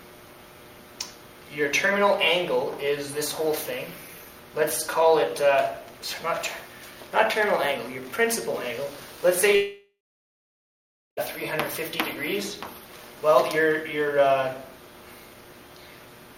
your terminal angle is this whole thing. Let's call it, uh, not, not terminal angle, your principal angle. Let's say 350 degrees. Well, your, your uh,